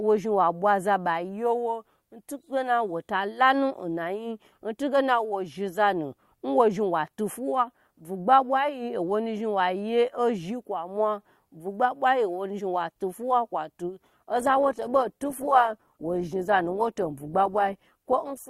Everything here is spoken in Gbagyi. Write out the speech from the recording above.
wo zhn wa bwa ba ye wo ntuge na wota la nu nnayin ntige wo zhn zanun wa zhn wa tu fuwa bugba bwa yi zhn wa ye o zhn kwa mwa bugba bwa zhn wa tu fuwa kwatu ozanu wo tobo tu fwa wo zhm zanu wo to bugba bwai kwo n